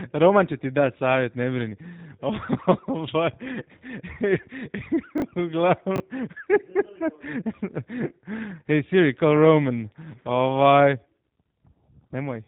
Roman će ti dat savjet, ne brini. Ovaj, uglavnom... hey Siri, call Roman. Ovaj nemoj.